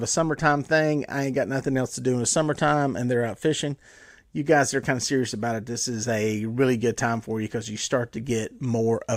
a summertime thing. I ain't got nothing else to do in the summertime, and they're out fishing. You guys are kind of serious about it. This is a really good time for you because you start to get more of